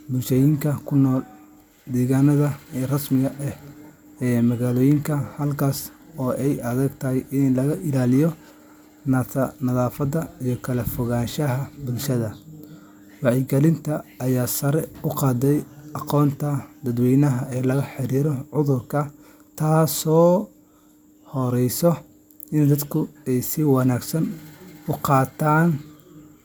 bulshooyinka ku nool deegaanada aan rasmi ahayn ee magaalooyinka, halkaas oo ay adag tahay in la ilaaliyo nadaafadda iyo kala fogaanshaha bulshada. Wacyigelinta ayaa sare u qaaday aqoonta dadweynaha ee la xiriirta cudurka, taasoo horseeday in dadku ay si wanaagsan